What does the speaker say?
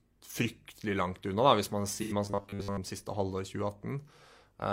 fryktelig langt unna, da, hvis man sier man snakker liksom siste halvår 2018. Uh,